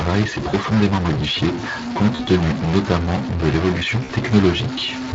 travail s’est profondément modifié, compte tenu notamment de l’évolution technologique.